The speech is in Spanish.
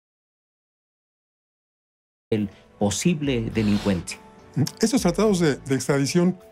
del posible delincuente. ¿Estos tratados de, extradición